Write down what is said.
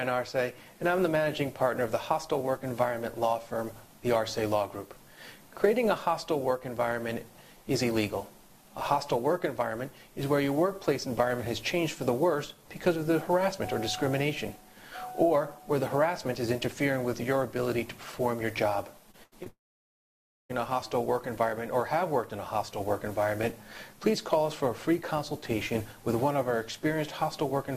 Arce, and I'm the managing partner of the hostile work environment law firm, the Arce Law Group. Creating a hostile work environment is illegal. A hostile work environment is where your workplace environment has changed for the worse because of the harassment or discrimination, or where the harassment is interfering with your ability to perform your job. If in a hostile work environment or have worked in a hostile work environment, please call us for a free consultation with one of our experienced hostile work